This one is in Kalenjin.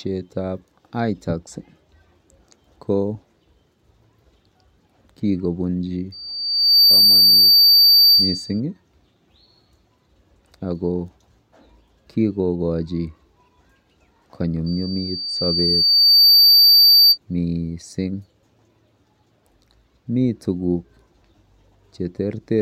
Boisietab ITAX ko kikobunji komonut mising ako kikokochi konyumnyumit sobeet miising. Mi tuguk cheterterchin